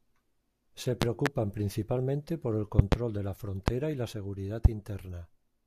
Se preocupan principalmente por el control de la frontera y la seguridad interna.